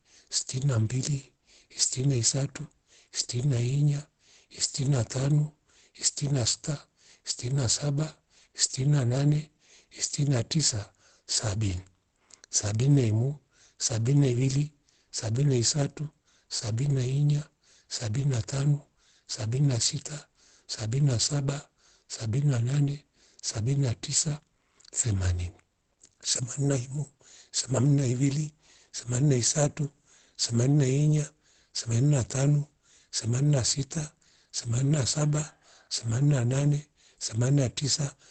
stini na mbili, istini na isatu, sti na inya, isti na tano, isti na sita, stini na saba, stini na nane, istini na tisa, sabini. Sabini na imu, sabini na ivili, sabini na isatu, sabini na inya, sabini na tano, sabini na sita, sabini na saba, sabini na nane, sabini na tisa themanini. Semani na imu, samamni na ivili, semani na isatu, semani na inya, semani na tanu, semani na sita, semani na saba, seman na nane, semani na tisa,